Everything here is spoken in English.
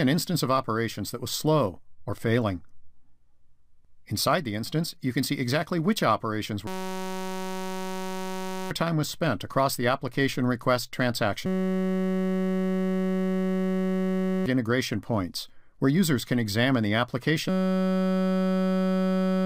an instance of operations that was slow or failing. Inside the instance, you can see exactly which operations were time was spent across the application request transaction integration points where users can examine the application